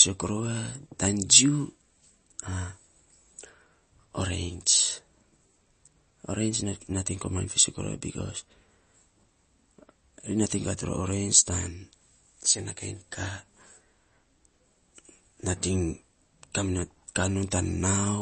fiisok rou na tan jiu, a oreins, oreins nating komainy fiisok rou ya bikos ri nating kat ror oreins tan isen na kain kaa nating kaminon kaa nontan nau